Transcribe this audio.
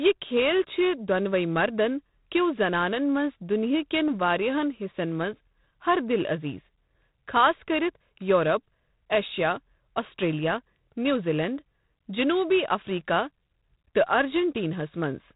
یہِ كھیل چھِ دونونی مردن كِیو زنانن منز دنیا كین واریاہن حِصن منز ہر دل عزیز، خاصكرِتھ یورپ ، ایشیا ، آسٹریلیا ،نیو زیلینڈ ، جنوبی افریكہ تہٕ ارجنٹینِیاہس منز ۔